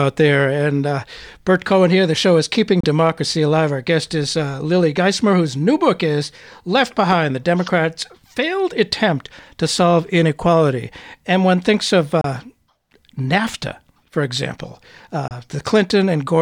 there. And uh, Burt Cohen here. The show is Keeping Democracy Alive. Our guest is uh, Lily Geismer, whose new book is Left Behind The Democrats' Failed Attempt to Solve Inequality. And one thinks of uh, NAFTA for example. Uh, the Clinton and Gore